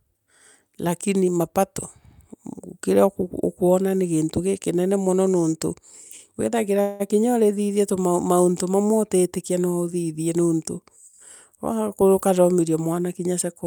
lakini mapato, kiria ukwona ni gintu gikineno momo nontu withagira ukithithia tumantu mauntu mawe utiikia noothithie nontu ukathoomithia mwana kinya